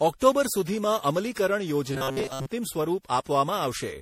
October સુધીમાં અમલીકરણ યોજનાને અંતિમ સ્વરૂપ આપવામાં આવશે.